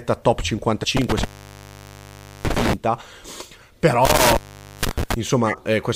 top 55, finta. Però, insomma, eh,